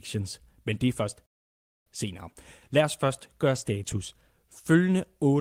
Predictions. Men det er først senere. Lad os først gøre status. Følgende otte